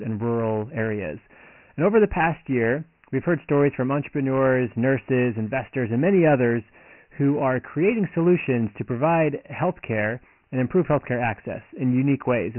and rural areas. And over the past year, We've heard stories from entrepreneurs, nurses, investors, and many others who are creating solutions to provide healthcare and improve healthcare access in unique ways. And